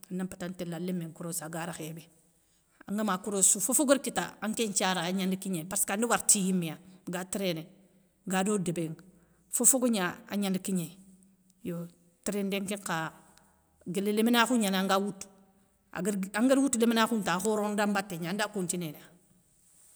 Ana mpatante télé lémé nkorossi aga rékhé bé. Angama korossissou fofo gara kita anké nthiara agnandi kignéy parsskandi wara ti yiméya, ga téréné, gado débénŋa, fofo gagna angnandi kignéy yo téréndé nkén nkha, guéli léminakhou gnani anga woutou agari angar woutou léminakhou nta akhorono dan mbaté gna anda continéna.